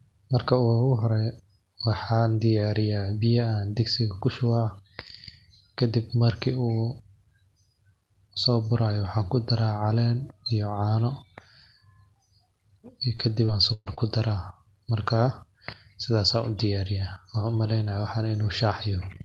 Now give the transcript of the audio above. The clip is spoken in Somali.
Marka ugu hore waxaan diyariyaa biya an digsiga kushubaah, kadib marki uu so burayo waxaan kudaraah calen iyo caano, kadib an sokor kudaraah marka sidas an u diyariyaah . Waxaan umaleynayaa waxaan in uu shah yaho.